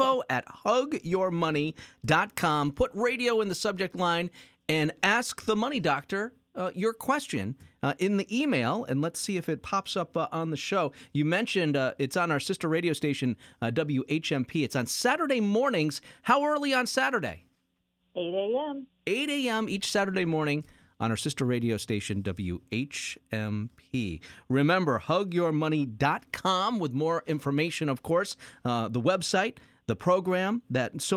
at hugyourmoney.com. Put radio in the subject line and ask the money doctor. Uh, your question uh, in the email, and let's see if it pops up uh, on the show. You mentioned uh, it's on our sister radio station, uh, WHMP. It's on Saturday mornings. How early on Saturday? 8 a.m. 8 a.m. each Saturday morning on our sister radio station, WHMP. Remember, hugyourmoney.com with more information, of course, uh, the website, the program that so